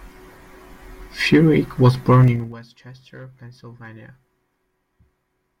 Furyk was born in West Chester, Pennsylvania.